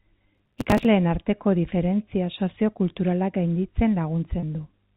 Ikasleen arteko diferentzia soziokulturalak gainditzen laguntzen du.